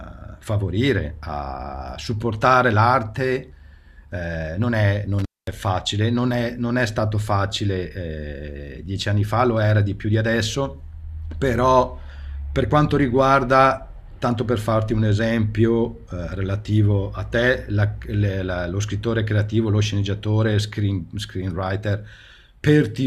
eh, favorire, a supportare l'arte, eh, non è, non facile, non è, non è stato facile eh, dieci anni fa, lo era di più di adesso, però per quanto riguarda, tanto per farti un esempio eh, relativo a te, la- le- la- lo scrittore creativo, lo sceneggiatore, screen- screenwriter per TV